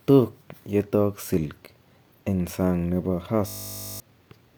tabtook yetok silk en sang nebo husks